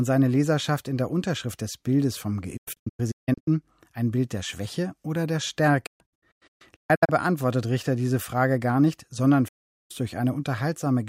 seine Leserschaft in der Unterschrift des Bildes vom geimpften Präsidenten ein Bild der Schwäche oder der Stärke. Leider beantwortet Richter diese Frage gar nicht, sondern durch eine unterhaltsame